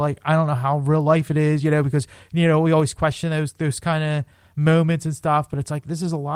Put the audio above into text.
like I don't know how real life it is, you know, because you know we always question those those kind of moments and stuff, but it's like this is a lot